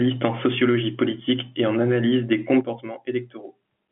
en sociologie politique et en analyse des comportements électoraux.